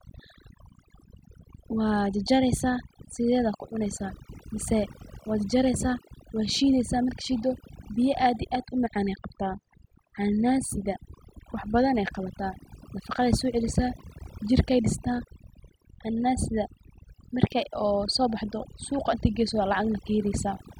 waa jarjareys asidheed ayaa kucuneysa mise waa jarjareysa waa shiidheysa markad shiido biya aad iyo aad umacan ayee qabta. canansidha wac badhan ayee qabta nafaqad ey socelisa jirka ey dista canansaidha marka ey sobaxdo suqa inti geesa aa lacagneh kaheleysa.